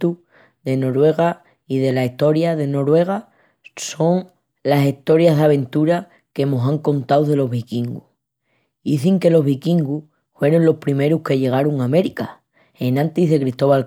de Noruega i dela Eistoria de Noruega son las estorias d'aventura que mos án cuentau delos vikingus. Izin que los vikingus huerun los primerus que llegarun a América, enantis de Cristóbal